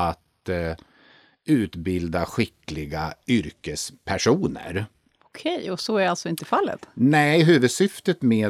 att eh, utbilda skickliga yrkespersoner. Okej, och så är alltså inte fallet? Nej, huvudsyftet med